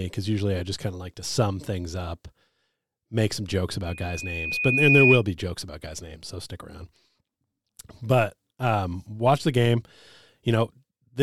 because usually I just kind of like to sum things up make some jokes about guys' names, but and there will be jokes about guys' names, so stick around. But um, watch the game. You know,